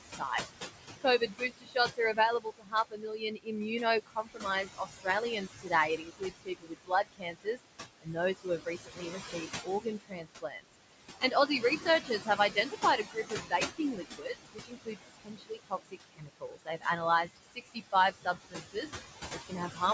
site. COVID booster shots are available to half a million immunocompromised Australians today. It includes people with blood cancers and those who have recently received organ transplants. And Aussie researchers have identified a group of vaping liquids which include potentially toxic chemicals. They've analysed 65 substances which can have harmful